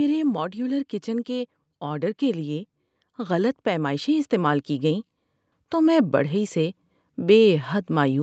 میرے modular kitchen کے order کے لیے غلط پیمائشیں استعمال کی گئیں تو میں بڑھئی سے بے حد مایوس